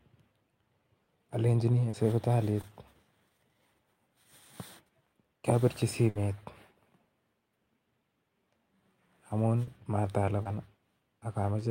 Alenyini sibitalit kiobirchi simet amun matalipan ak amoche